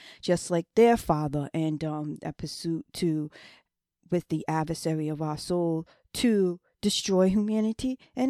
just like their father, and um, a pursuit to, with the adversary of our soul, to destroy humanity and